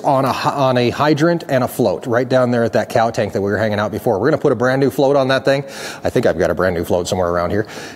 on a, on a hydrant and a float right down there at that cow tank that we were hanging out before. We're going to put a brand new float on that thing. I think I've got a brand new float somewhere around here.